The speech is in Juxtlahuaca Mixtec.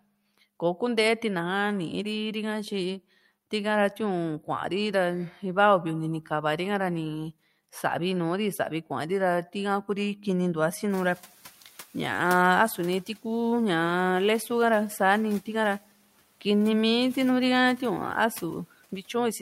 kò´o kunte tina ka nii ri ri´ka tyi tika ra tiuun kua´ri ra iva uvi ni ka´va ri ha´ra ni sávi nu´ri sa´vikua´ri ra tika Kuri kinintuva sinu ra ñaa a´su ni tii kú ñaa lesu ka ra sani tika ra kiini mi sinuri ka tiun a´su vityu